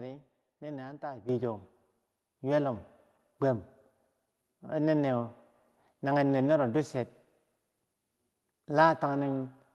an nyuwellum nanyen nen nro ducher, la, tanni